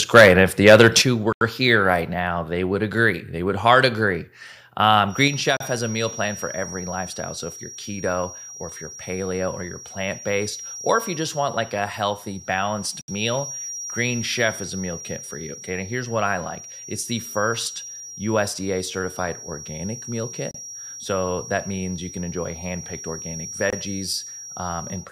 great. If the other two were here right now, they would agree. They would hard agree. Um, Green Chef has a meal plan for every lifestyle. So if you're keto or if you're paleo or you're plant based, or if you just want like a healthy, balanced meal, Green Chef is a meal kit for you. Okay. Now here's what I like it's the first USDA certified organic meal kit. So that means you can enjoy hand picked organic veggies. Um, and